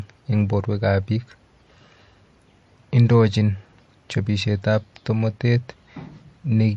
eng borwek ap biik indochin chopishet ap tomotet ne